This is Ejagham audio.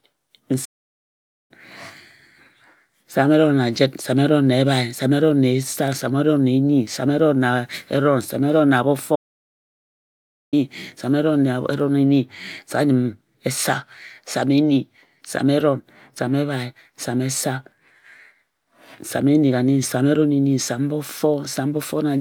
nsam-esaghase, Nsam-enighisa, nsam-enighani, nsam-eroneni,